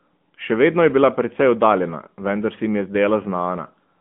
Še vedno je bila precej oddaljena, vendar se mi je zdela znana.